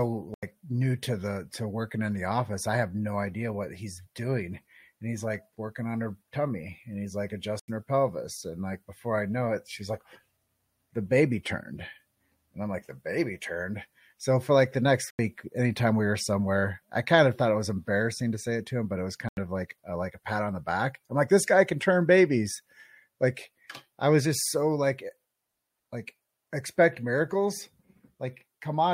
like new to the to working in the office. I have no idea what he's doing. And he's like working on her tummy and he's like adjusting her pelvis. And like before I know it, she's like, the baby turned. And I'm like, the baby turned. So for like the next week, anytime we were somewhere, I kind of thought it was embarrassing to say it to him, but it was kind of like a, like a pat on the back. I'm like, this guy can turn babies. Like I was just so like expect miracles? Like, come on